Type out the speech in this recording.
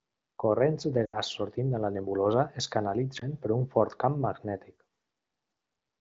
Corrents de gas sortint de la nebulosa es canalitzen per un fort camp magnètic.